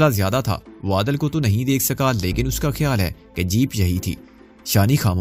زیادہ تھا وہ عادل کو تو نہیں دیکھ سکا لیکن اس کا خیال ہے کہ جیپ یہی تھی شانی خاموش